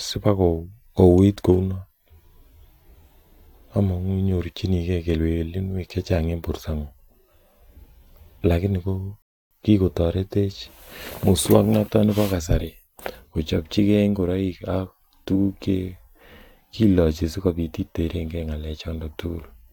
sibokouut inyorchikee kewelinuek chechang alakini kikotaretech musuaknotetab kasari kochobchige ingoraik ak tuguk che kilachi sikobit iterenge